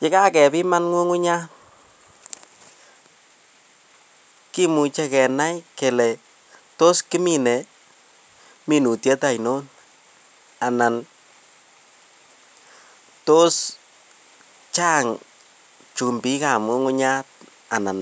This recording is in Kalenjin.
Yee kagepiman ng'ung'unyat kimuche kenae kelee tos kimine minutiet oinon anan tos Chang chumbik ab ngungunyat anan